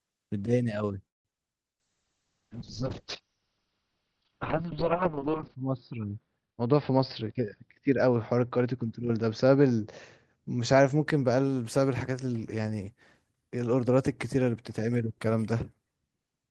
بتضايقني قوي بالظبط حاسس بصراحة الموضوع في مصر الموضوع في مصر ك- كتير قوي حوار الكواليتي كنترول ده بسبب ال... مش عارف ممكن بقى بسبب الحاجات ال... يعني الاوردرات الكتيرة اللي بتتعمل والكلام ده